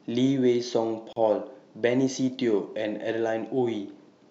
Lee Wei Song Paul Benny Se Teo and Adeline Ooi